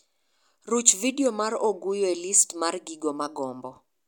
Ruch vidio mar oguyo e listi mar gigo magombo